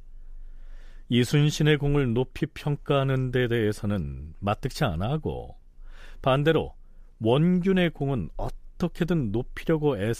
이순신의 공을 높이 평가하는 데 대해서는 마뜩치 않아 하고 반대로 원균의 공은 어떻게든 높이려고